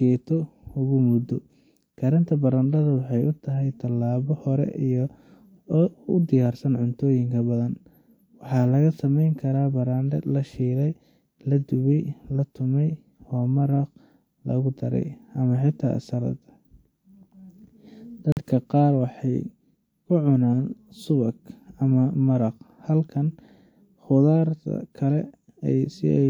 fargeeto ugu mudo karinta baradhada waxay utahay tallaabo hore iyo u dhiyar san cuntooyinka badan, waxaa laga sameeni kara barandho lashiiley ladubay latumay oo maraq lagu dharay ama xitaa salad dadka qaar waxay kucunaan subag ama maraq halkan qudarta kale